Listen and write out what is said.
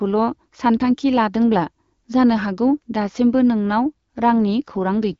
सानथांखि लादोंब्ला, जानो हागौ दासिमबो नोंनाव रांनि खौरां